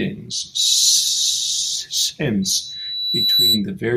meetings since between the various